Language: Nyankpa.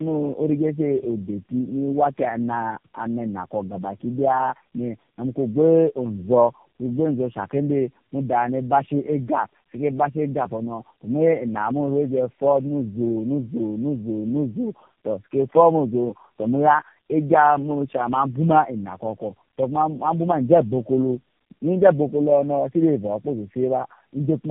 nu rege si e deti ne ewaki a naa a na enakɔ gabakidiya na muku goi onzɔ nu goi onɔ shake mbe nada obashi egap seke bashi egaps nɔ tɔ muya enak mu we ze efɔt nu zoo nu zoo nu zoo mu zoo tɔ seke efɔt nu zoo tɔ emu ya egya na shaŋ ma. ema bwoma enakɔɔ kɔ tɔ ema bwoma eje a bɔkɔtɔ mu nyi enje a bɔkolɔ no si je vɔɔ akpo sosai ba enje